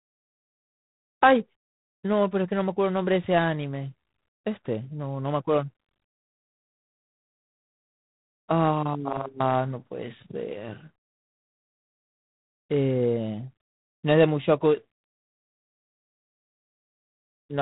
¡Ay! No, pero es que no me acuerdo el nombre de ese anime. Este, no, no me acuerdo. Ah, no puede ser. Eh, no es de Mushoku. No